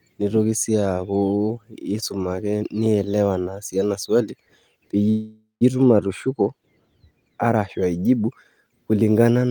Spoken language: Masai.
nitoki sii aaku iisum ake nielewa naa sii ena swali peyie itum atushuko arashu aijibu kulingana